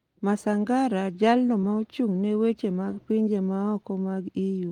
Masangara jalno ma ochung' ne weche mag pinje ma oko mag EU